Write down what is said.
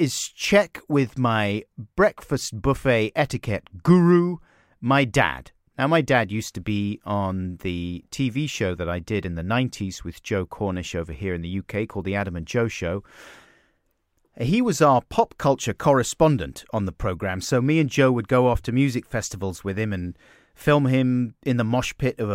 is check with my breakfast buffet etiquette guru, my dad. Now, my dad used to be on the TV show that I did in the 90s with Joe Cornish over here in the UK called The Adam and Joe Show. He was our pop culture correspondent on the programme, so me and Joe would go off to music festivals with him and film him in the mosh pit of